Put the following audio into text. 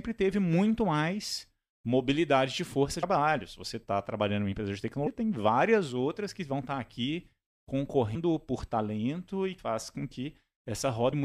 teve muito mais mobilidade de força trabalho. Se você está trabalhando em uma empresa de tecnologia, tem várias outras que vão estar tá aqui concorrendo por talento e que faz com que essa roda